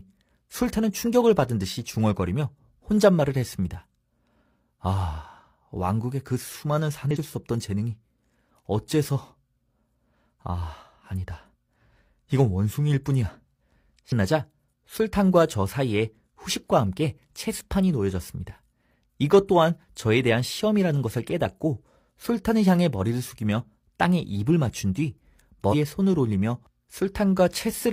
술탄은 충격을 받은 듯이 중얼거리며 혼잣말을 했습니다. 아, 왕국의 그 수많은 사내들 수 없던 재능이 어째서 아, 아니다. 이건 원숭이일 뿐이야. 끝나자 술탄과 저 사이에 후식과 함께 체스판이 놓여졌습니다. 이것 또한 저에 대한 시험이라는 것을 깨닫고 술탄을 향해 머리를 숙이며 땅에 입을 맞춘 뒤 머리에 손을 올리며 술탄과 체스를